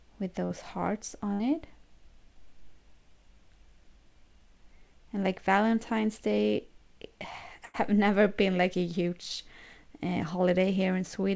with those hearts on it. And like Valentine's Day have never been like a huge uh, holiday here in Sweden.